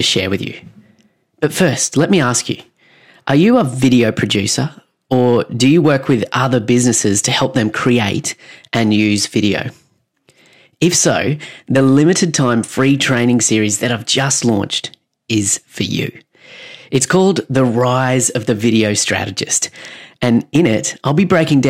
share with you. But first, let me ask you are you a video producer or do you work with other businesses to help them create and use video? If so, the limited time free training series that I've just launched is for you. It's called The Rise of the Video Strategist. And in it, I'll be breaking